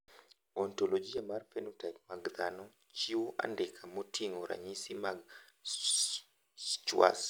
Ontologia mar phenotype mag dhano ochiwo andika moting`o ranyisi mag